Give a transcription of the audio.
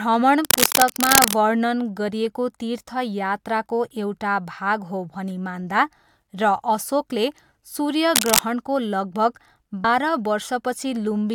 भ्रमण पुस्तकमा वर्णन गरिएको तीर्थयात्राको एउटा भाग हो भनी मान्दा र अशोकले सूर्यग्रहणको लगभग बाह्र वर्षपछि